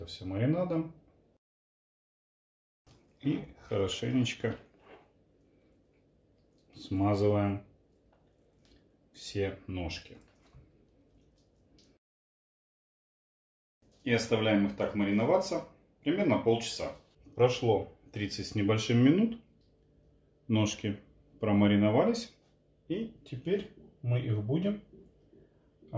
все маринадом и хорошенечко смазываем все ножки. И оставляем их так мариноваться примерно полчаса. Прошло 30 с небольшим минут. Ножки промариновались. И теперь мы их будем